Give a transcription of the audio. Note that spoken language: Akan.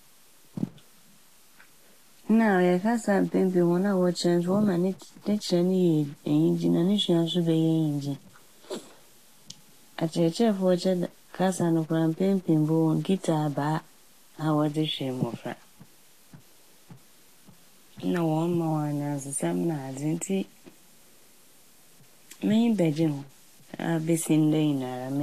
na ɔyɛ kasa a mpɛn pii hɔn a wɔkyerɛ no so wɔma ne kyerɛ ne kyerɛ no so yɛ enyi - enyigye na no sua so bɛyɛ enyigye. Akyerɛkyerɛfo a wɔkyerɛ dɛ - kasa no koraa no mpɛn pii mpo wonnkitsa abaa a wɔdze hwe mbofra na wɔma hɔn anansesɛm nadze ntsi m'enyi bɛgyee ho a besi ndɛ nyinaa